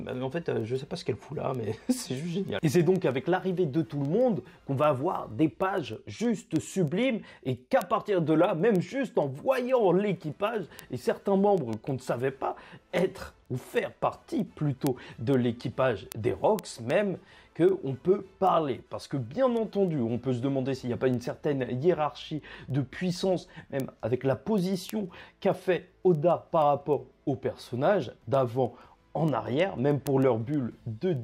euh, en fait, euh, je sais pas ce qu'elle fout là, mais c'est juste génial. Et c'est donc avec l'arrivée de tout le monde qu'on va avoir des pages juste sublimes et qu'à partir de là, même juste en voyant l'équipage et certains membres qu'on ne savait pas être ou faire partie plutôt de l'équipage des Rocks même, que on peut parler. Parce que bien entendu, on peut se demander s'il n'y a pas une certaine hiérarchie de puissance, même avec la position qu'a fait Oda par rapport au personnage d'avant en arrière, même pour leur bulle de